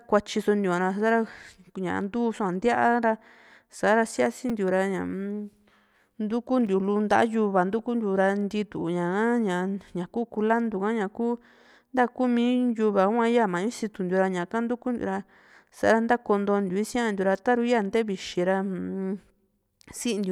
sakuatyi so ntiuña ra ña ntusoa ntíaa ra sa´ra sa siasintiu un ntukuntiu lu nta yuva ntukuntiu ra ntitu ñaha ñaku kulantu ka ñaku ntakumi yuku ka hua yaa mañusituntiu ra ñaka ntikuntiu ra sa ntakontontiu isíantiu ra ta´ru yaa ntevixi ra u´u sintiu